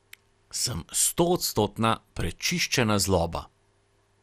Sem stoodstotna, prečiščena zloba.